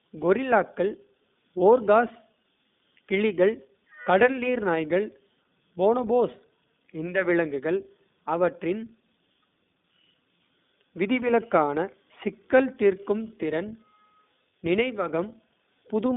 கொரில்லாக்கள் ஓர்காஸ் கிளிகள் கடல் நீர்நாய்கள். போனபோஸ் இந்த விலங்குகள் அவற்றின். விதிவிலக்கான சிக்கல் தீர்க்கும் திறன். நினைவகம் புதுமை